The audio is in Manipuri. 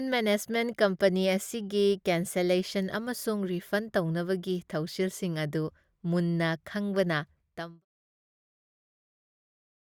ꯃꯦꯅꯦꯖꯃꯦꯟꯠ ꯀꯝꯄꯅꯤ ꯑꯁꯤꯒꯤ ꯀꯦꯟꯁꯦꯜꯂꯦꯁꯟ ꯑꯃꯁꯨꯡ ꯔꯤꯐꯟ ꯇꯧꯅꯕꯒꯤ ꯊꯧꯁꯤꯜꯁꯤꯡ ꯑꯗꯨ ꯃꯨꯟꯅ ꯈꯪꯕꯅ ꯇꯝꯕ ꯉꯝꯗꯕ ꯊꯧꯔꯥꯡ ꯇꯧꯕꯗ